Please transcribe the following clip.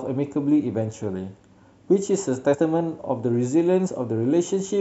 amicably eventually which is a testament of the resilience of the relationship